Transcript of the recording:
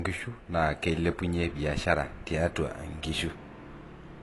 nkishu naa keilepunyie biashara tiatua inkishu